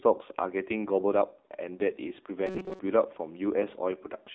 stocks are getting gobbled up and that is preventing a buildup from U S oil production